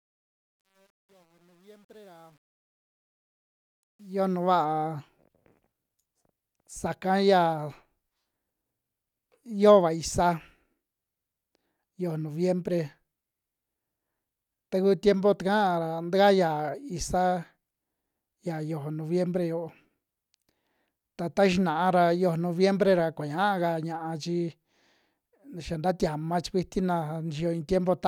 Tu vichi yojo noviembre ra yo nu vaa, saka yaa yiova isaa yojo noviembre taku tiempo taka ra takaya isaa ya yojo noviembre yoo, taa ta xianaa ra yojo noviembre ra kuña'ka ña'a chi xia nta tiama chikuitina nixiyo iin tiempo